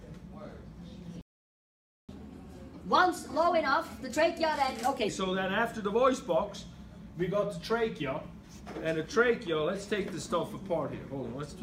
Once low enough, the trachea then, okay, so then after the voice box, we got the trachea. And the trachea, let's take the stuff apart here. Hold on, let's